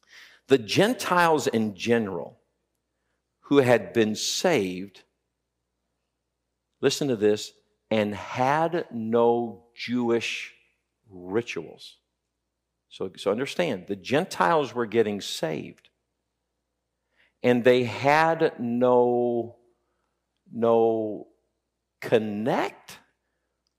the Gentiles in general who had been saved, listen to this, and had no Jewish rituals. So, so understand, the Gentiles were getting saved, and they had no, no connect